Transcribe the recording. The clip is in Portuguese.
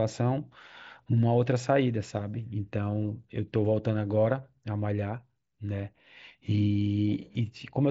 musculação uma outra saída, sabe? Então eu tô voltando agora a malhar, né? E, e te- como eu